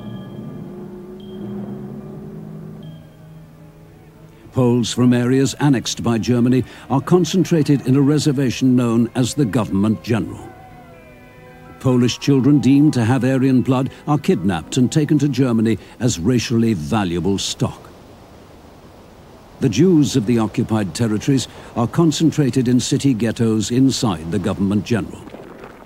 Poles from areas annexed by Germany are concentrated in a reservation known as the Government General. Polish children deemed to have Aryan blood are kidnapped and taken to Germany as racially valuable stock. The Jews of the occupied territories are concentrated in city ghettos inside the government general.